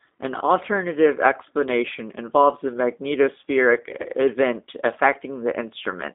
An alternative explanation involves a magnetospheric event affecting the instruments.